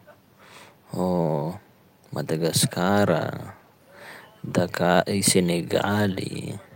o, Madagasikara, Daka- i Senegaly,